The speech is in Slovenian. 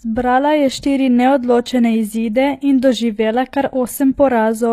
Zbrala je štiri neodločene izide in doživela kar osem porazov.